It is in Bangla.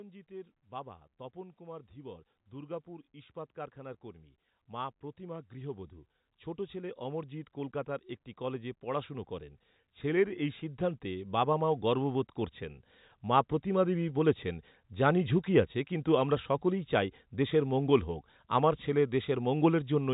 চিরঞ্জিতের বাবা তপনকুমার ধীবর দুর্গাপুর ইস্পাত কারখানার কর্মী৷ মা প্রতিমা গৃহবধূ৷ ছোট ছেলে অমরজিৎ কলকাতার একটি কলেজে পড়াশোন করেন৷ ছেলের এই সিদ্ধান্তে বাবা মাও গর্ব বোধ করছেন৷ মা প্রতিমাদেবী বলেছেন, ‘জানি ঝুঁকি আছে৷ কিন্তু আমরা সকলেই চাই দেশের মঙ্গল হোক৷ আমার ছেলে দেশের মঙ্গলের জন্যই